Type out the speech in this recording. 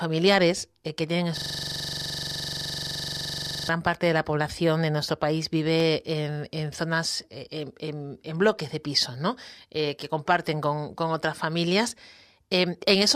unifamiliares que tienen en gran parte de la población de nuestro país vive en, zonas, en, bloques de pisos, ¿no? que comparten con, otras familias. Em, en esos